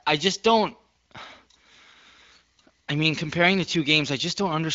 I just don't I mean, comparing the two games, I just don't